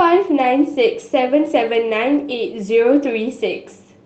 five nine six seven seven nine eight zero three six